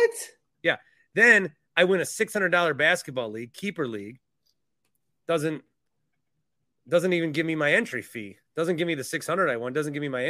Yeah. Then I win a $600 basketball league, keeper league. Doesn't doesn't even give me my entry fee. Doesn't give me the 600 I won, doesn't give me my